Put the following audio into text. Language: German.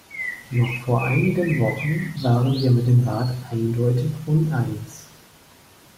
Noch vor einigen Wochen waren wir mit dem Rat eindeutig uneins.